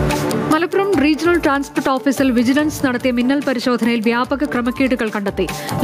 Malappuram regional transport ഓഫീസിൽ vigilance നടത്തിയ മിന്നൽ പരിശോധനയിൽ വ്യാപക ക്രമക്കേടുകൾ കണ്ടെത്തി